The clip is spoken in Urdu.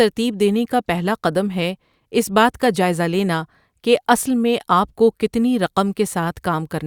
ترتیب دینے کا پہلا قدم ہے اس بات کا جائزہ لینا کہ اصل میں آپ کو کتنی رقم کے ساتھ کام